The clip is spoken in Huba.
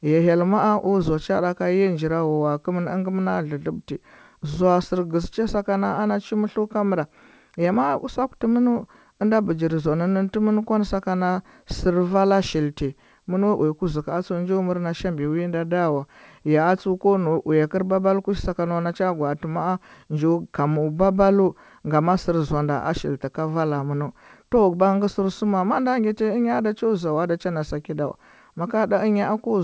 Ya hyel ma. a o zoa cha cha ɗaka yiya nji rawawaa kɚmɚn ɚngɚ mɚna lɚlɚbti zoa sɚr gɚȝɚcha sakana ana chi mɚtlɚu ka mɚra ya aa usaku tɚmɚnu ɚnda bɚgir zoa mɚn kwa nɚ sakana sɚr vala shilti mɚno uya kuȝukɚu ada kɚr na shaɓi wi ɗa ɗa way a a tsuɚ ko nau uya kɚr babal kush sakan wa na cha gwa’ati ma’a nto kamua babalu ngama sɚr zoa nda a shitti ka vala mɚn nou tɚwa banghɚ sɚr suma ma ndɚa gyata nyi ɚnya ada cho zoa wa ada cho na sakɚda wa maka nda ɚnya ako